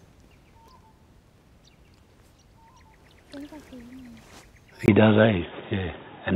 yeah. He does, eh? Yeah. And